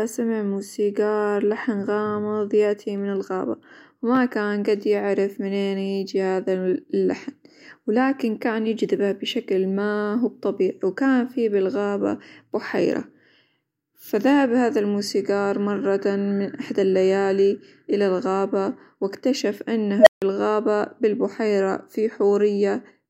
سمع موسيقار لحن غامظ يأتي من الغابة، ما كان قد يعرف منين يجي هذا اللحن، ولكن كان يجذبه بشكل ما هو بطبيعي، وكان فيه بالغابة بحيرة، فذهب هذا الموسيقار مرة من إحدى الليالي إلى الغابة، واكتشف إنه الغابة بالبحيرة فيه حورية